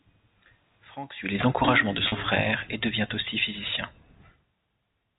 Frank suit les encouragements de son frère et devient aussi physicien.